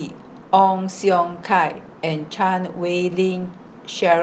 Ong Siong Kai and Chan Wei Ling Cheryl